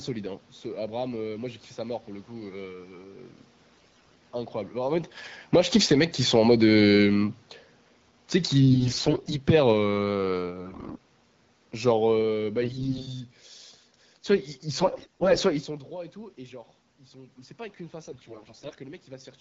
solide, hein. Ce, Abraham, euh, moi, j'ai kiffé sa mort, pour le coup, euh, incroyable. Bon, en fait, moi, je kiffe ces mecs qui sont en mode, euh, tu sais, qui sont hyper, euh, genre, euh, bah, ils... Soit ils ils sont, ouais, soit ils sont droits et tout, et genre, ils sont, c'est pas qu'une façade, tu vois. Genre, c'est-à-dire que le mec, il va se faire